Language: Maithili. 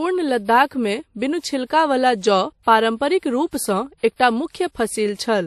लद्दाखमे बिनु छिलकावला जौ पारम्परिक रूपसँ एकटा मुख्य फसिल छल।